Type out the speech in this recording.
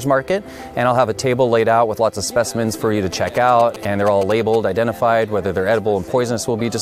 Market, and I'll have a table laid out with lots of specimens for you to check out, and they're all labeled, identified, whether they're edible and poisonous will be